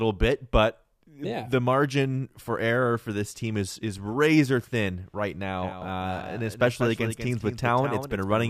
bit, but yeah. the margin for error for this team is is razor thin right now, uh, and especially against teams with talent. It's been a running